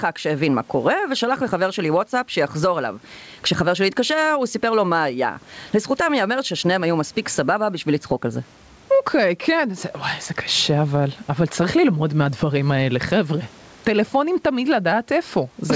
כשהבין מה קורה, ושלח לחבר שלי וואטסאפ שיחזור אליו. כשחבר שלי התקשר, הוא סיפר לו מה היה. לזכותם ייאמר ששניהם היו מספיק סבבה בשביל לצחוק על זה. אוקיי, okay, כן, זה... וואי, זה קשה אבל. אבל צריך ללמוד מהדברים האלה, חבר'ה. טלפונים תמיד לדעת איפה. זה